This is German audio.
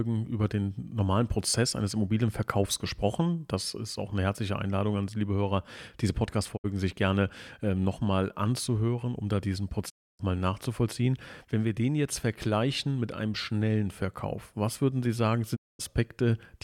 über den normalen Prozess eines Immobilienverkaufs gesprochen. Das ist auch eine herzliche Einladung an Sie, liebe Hörer, diese Podcast-Folgen sich gerne äh, nochmal anzuhören, um da diesen Prozess nochmal nachzuvollziehen. Wenn wir den jetzt vergleichen mit einem schnellen Verkauf, was würden Sie sagen, sind Aspekte,